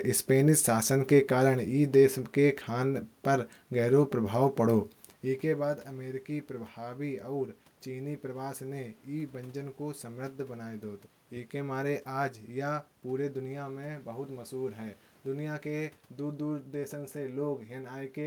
स्पैनिश शासन के कारण इस देश के खान पान पर गहरा प्रभाव पड़ा। इसके बाद अमरीकन प्रभाव और चीनी प्रवासी ने इस व्यंजन को समृद्ध बनाया। आज यह पूरे दुनिया में बहुत मशहूर है। दुनिया के दूर दूर देशों से लोग